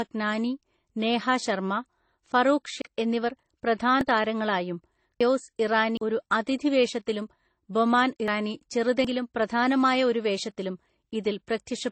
ഭഗ്നാനി, നേഹ ശർമ, ഫറൂഖ് ഷെയ്ഖ് എന്നിവർ പ്രധാനതാരങ്ങളായും കയോസ് ഇറാനി ഒരു അതിഥിവേഷത്തിലും ബൊമാൻ ഇറാനി ചെറുതെങ്കിലും പ്രധാനമായ ഒരു വേഷത്തിലും ഇതിൽ പ്രത്യക്ഷപ്പെടുന്നു.